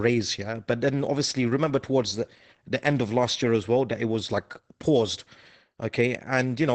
raise here. But then obviously remember towards the, the end of last year as well that it was like paused. Okay. And, you know,